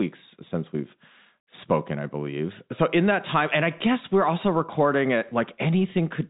weeks since we've spoken, I believe. So in that time, and I guess we're also recording it like anything could